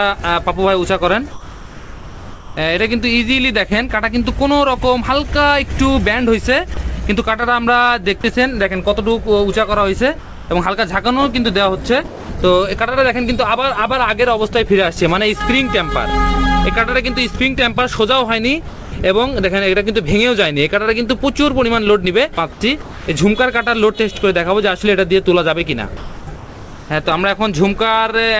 পাপু ভাই উঁচা করেন এটা কিন্তু ইজিলি দেখেন কাটা কিন্তু কোনো রকম হালকা একটু ব্যান্ড হয়েছে কিন্তু কাটাটা আমরা দেখতেছেন দেখেন কতটুকু উঁচা করা হয়েছে এবং হালকা ঝাঁকানো কিন্তু দেওয়া হচ্ছে তো এই কাটাটা দেখেন কিন্তু আবার আবার আগের অবস্থায় ফিরে আসছে মানে স্প্রিং টেম্পার এই কাটাটা কিন্তু স্প্রিং টেম্পার সোজাও হয়নি এবং দেখেন এটা কিন্তু ভেঙেও যায়নি এই কাটাটা কিন্তু প্রচুর পরিমাণ লোড নিবে পাচ্ছি এই ঝুমকার কাটার লোড টেস্ট করে দেখাবো যে আসলে এটা দিয়ে তোলা যাবে কিনা হ্যাঁ তো আমরা এখন ঝুমকার একটা